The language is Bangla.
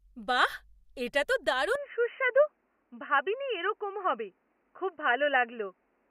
বাহ! এটা তো দারুণ সুস্বাদু, ভাবিনি এরকম হবে। খুব ভালো লাগলো।